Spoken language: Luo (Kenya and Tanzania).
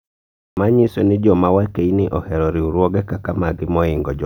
manyiso ni joma wakeini ohero riwruoge kaka magi moingo